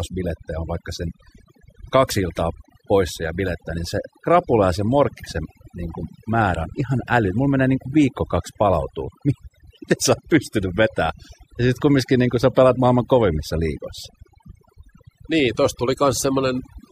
ja on vaikka sen kaksi iltaa poissa ja bilettä, niin se krapula ja se morkkiksen niin kuin määrä on ihan äly. Mulla menee niin kuin viikko kaksi palautuu. miten sä oot pystynyt vetämään? Ja sitten kumminkin niin kuin sä pelaat maailman kovimmissa liikoissa. Niin, tuosta tuli myös semmoinen